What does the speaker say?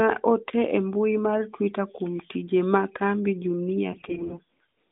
ote e mbui mar twita kuom tije ma kambi Jumia timo